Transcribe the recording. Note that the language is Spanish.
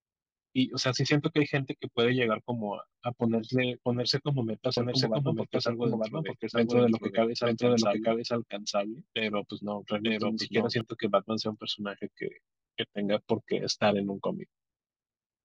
Y, o sea, sí siento que hay gente que puede llegar como a, a ponerse, ponerse como meta hacer como Batman porque es algo dentro de, dentro de lo que cabe es alcanzable, pero pues no, realmente ni siquiera siento que Batman sea un personaje que, que tenga por qué estar en un cómic.